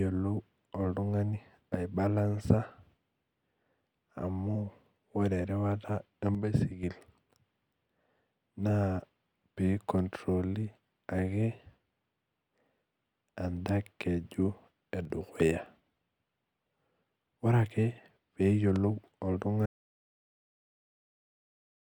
peyiolou oltungani aibalansa amu ore erwwata embaisikil na pikontroli ake enda keji edukuya ore ake peyiolou oltungani